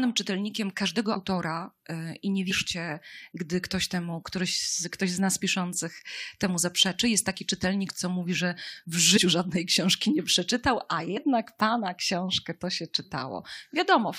czytelnikiem każdego autora i nie wierzcie, gdy ktoś temu, któryś ktoś z nas piszących temu zaprzeczy. Jest taki czytelnik, co mówi, że w życiu żadnej książki nie przeczytał, a jednak pana książkę to się czytało. Wiadomo,